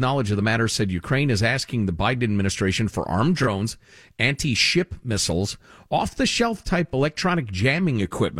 knowledge of the matter said Ukraine is asking the Biden administration for armed drones, anti-ship missiles, off-the-shelf type electronic jamming equipment